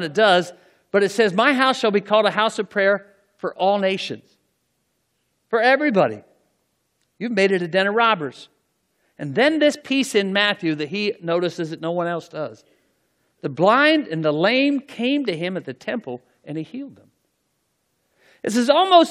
that does. But it says, My house shall be called a house of prayer for all nations, for everybody. You've made it a den of robbers. And then this piece in Matthew that he notices that no one else does. The blind and the lame came to him at the temple and he healed them. This is almost